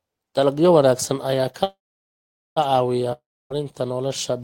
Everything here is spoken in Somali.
Dalagyo wanaagsan ayaa ka caawiya horumarinta nolosha